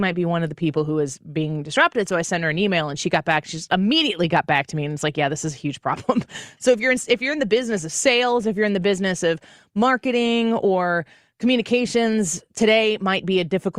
might be one of the people who is being disrupted. So I sent her an email and she got back. She immediately got back to me and it's like, yeah, this is a huge problem. so if you're in, if you're in the business of sales, if you're in the business of marketing or communications, today might be a difficult